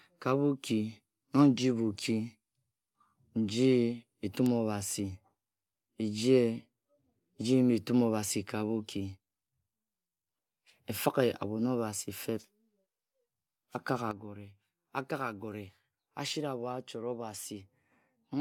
ka Boki, nji-i etum Obasi. Ejie, eji yim etum Obasi ka Boki. Efighe abhon Obasi fab, Akak agore, akak agore, asiri abho achot Obasi, Nong